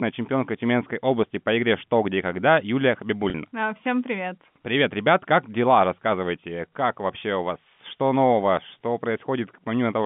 чемпионка Тюменской области по игре «Что, где, когда» Юлия Хабибульна. А, всем привет. Привет, ребят, как дела? Рассказывайте, как вообще у вас, что нового, что происходит, помимо того,